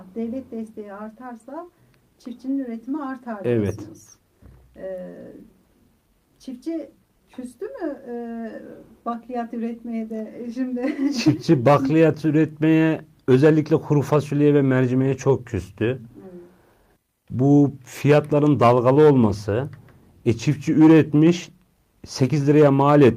Devlet desteği artarsa çiftçinin üretimi artar evet. Ee, çiftçi küstü mü e, bakliyat üretmeye de şimdi? Çiftçi bakliyat üretmeye özellikle kuru fasulye ve mercimeğe çok küstü. Bu fiyatların dalgalı olması e, çiftçi üretmiş 8 liraya mal